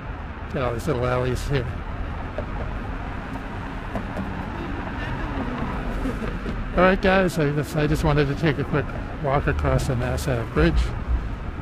Got all these little alleys here. all right, guys, I, I just wanted to take a quick walk across the Mass Ave Bridge.